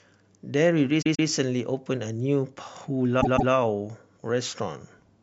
Darry recently opened a new Pulao Restaurant